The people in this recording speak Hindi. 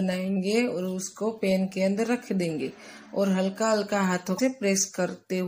बनाएंगे और उसको पेन के अंदर रख देंगे और हल्का हल्का हाथों से प्रेस करते